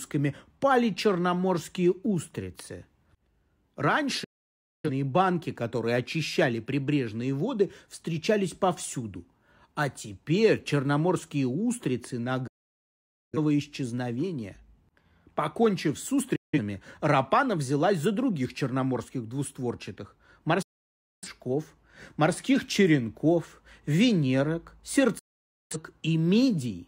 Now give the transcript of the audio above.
моллюсками, пали черноморские устрицы. Раньше банки, которые очищали прибрежные воды, встречались повсюду. А теперь черноморские устрицы на полного исчезновения – Покончив с устрицами, Рапана взялась за других черноморских двустворчатых – морских гребешков, морских черенков, венерок, сердцевидок и мидий.